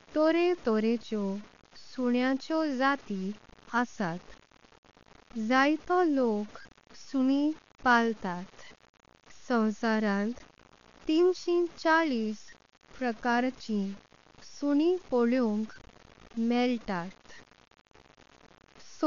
तारे तारेच्यो सुन्नेचय़ो जाती असात। जायतो लोक सुन्नीम पळटतात संसारांत तिनशी। शैंआलिस प्रकारीं सुन्नीं पळ्ळेउंक मेळतात